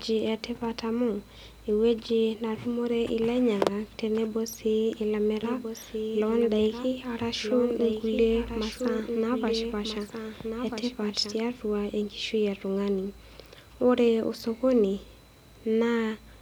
e tipat amu ewueji natumore ilainyang'ak tenebo sii ilamirak loo ndaiki arashu inkulie masaa naapaashipaasha etipat tiatua enkishui e tung'ani. Ore osokoni naa